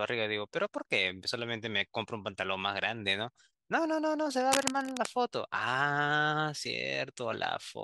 barriga. Digo, ¿pero por qué? Pues, Solamente me compro un pantalón más grande, ¿no? No, no, no, no, se va a ver mal en la foto. Ah, cierto, la